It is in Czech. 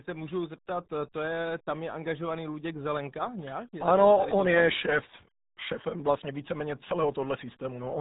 se můžu zeptat, to je, tam je angažovaný Luděk Zelenka nějak? Je ano, on toto? je šéf, šéfem vlastně víceméně celého tohle systému. No,